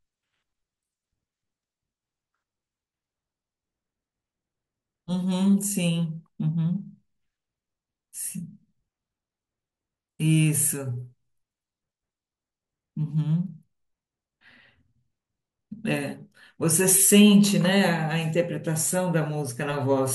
Uhum, sim, uhum, sim. Isso. uhum. É, você sente, né, a, a interpretação da música na voz